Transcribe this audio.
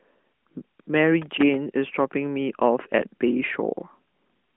Maryjane is dropping me off at Bayshore